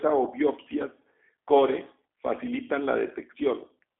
o biopsias "core" facilitan la detección.